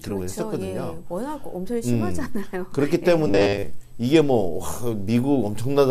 기록을 그렇죠. 했었거든요. 예, 예. 워낙 엄청 심하잖아요. 음. 그렇기 예. 때문에 이게 뭐 와, 미국 엄청나다